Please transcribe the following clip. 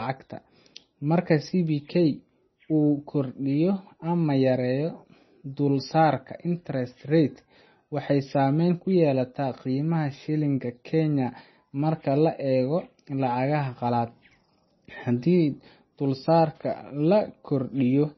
lacagta. Marka CBK uu kordhiyo ama yareeyo dulsaarka interest rate, waxay saameyn ku yeelataa qiimaha shilling-ka Kenya marka loo eego lacagaha qalaad. Haddii dulsaarka la kordhiyo,